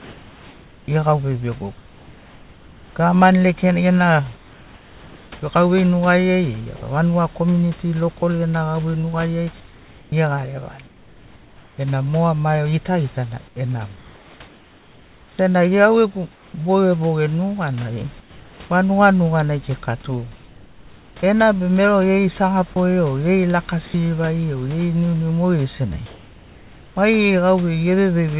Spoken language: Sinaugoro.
egauvei vegogoni gavaman lekenai gena gauvei nugariai vanuga komiuniti locol gena gauvei nugariai egarevani bena moga mare gitagitana enamoni senagi au gegu bogeboge nuganai vanuga nuganai kika tu enabe mero geri sagafore o geri lakasirivagi o geri niuniu mogesinai maigeri gauvei eveveini